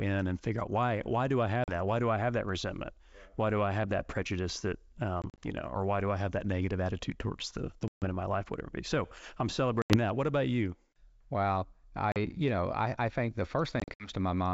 in and figure out why. Why do I have that? Why do I have that resentment? Why do I have that prejudice that um, you know, or why do I have that negative attitude towards the the in my life, whatever it be? So I'm celebrating that. What about you? Wow. I, you know, I, I think the first thing that comes to my mind